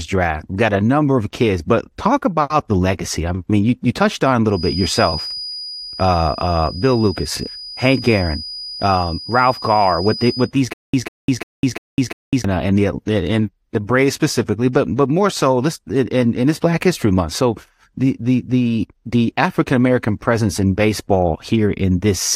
draft. We've got a number of kids. But talk about the legacy. I mean, you, you touched on a little bit yourself. Uh, uh Bill Lucas, Hank Aaron, um, Ralph Garr, what they, what these and the and the Braves specifically, but but more so this in and this Black History Month. So the the the the African American presence in baseball here in this